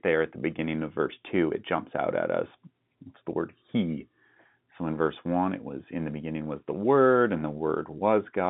there at the beginning of verse 2. It jumps out at us. It's the word He. So in verse 1, it was in the beginning was the Word, and the Word was God,